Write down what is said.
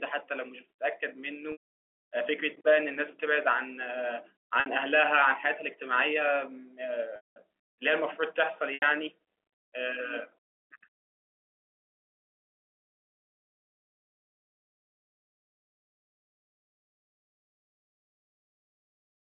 حتى لو مش بتتأكد منه فكرة بقى إن الناس بتبعد عن عن أهلها عن حياتها الاجتماعية آه، اللي هي المفروض تحصل يعني آه،